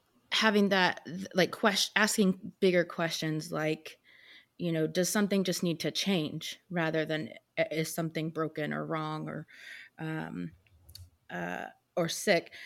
having that, like, question, asking bigger questions, like, you know, does something just need to change rather than is something broken or wrong or, um, uh, or sick?